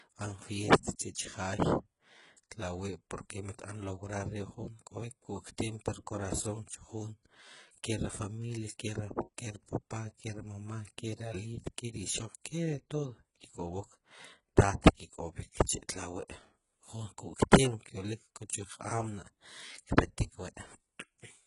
kb'an fiesta chi'che' chjaay tla'wi'poke mit b'an lograr are'juun xtk'ob'ik ruk'ku'kteem pur korazon chu juun ke ri familia keri papá keri mamá kere aliit keri ixoq ke tood ki'k'ob'ook taat ki' k'ob'ik chi'tka' wi' jun ku'kteem chu ryolik chij ka'nma' kpetik wi'